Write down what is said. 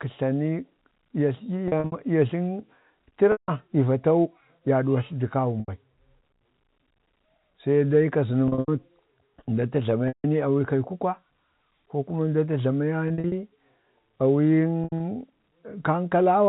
kə tla ni ya tlaɗyi ya tlaɗyi ya nee təra, yaɗwajln dək-kawun ɓal, se dai kazənə mama nda tə jlamayani awik-kai kukwa, ko kuma mda ta jlamaya nii awiŋ kaŋ kalawa,